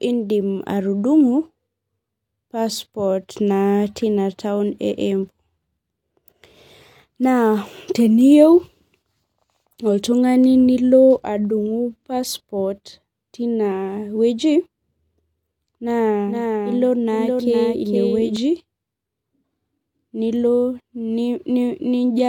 indim atudungu passport na tina taun e embu na teniyieu oltungani nilo adungucs passport cs tinewueji na ilo naake inewueji nilo nijaza